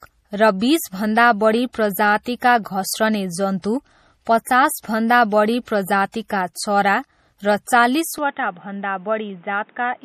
र बिसभन्दा बढी प्रजातिका घस्रने जन्तु, पचासभन्दा बढी प्रजातिका चरा र चालिसवटा भन्दा बढी जातका